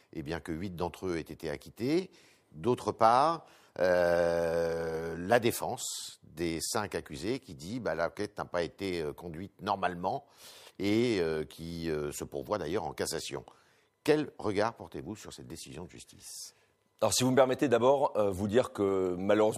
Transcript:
et eh bien que huit d'entre eux aient été acquittés. D'autre part, euh, la défense des cinq accusés qui dit bah, l'enquête n'a pas été euh, conduite normalement et qui se pourvoit d'ailleurs en cassation. Quel regard portez-vous sur cette décision de justice alors, si vous me permettez d'abord, euh, vous dire que malheureusement,